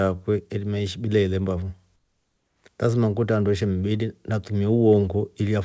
akwe ilimeishi bila ilemba fo lasma kwetre handu ishembidi atumie ho uongo ili